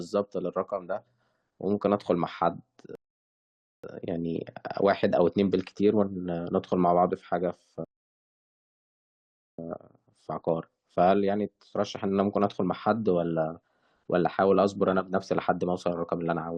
بالظبط للرقم ده وممكن أدخل مع حد يعني واحد أو اتنين بالكتير وندخل مع بعض في حاجة في في عقار فهل يعني ترشح إن أنا ممكن أدخل مع حد ولا ولا أحاول أصبر أنا بنفسي لحد ما أوصل للرقم اللي أنا عاوزه؟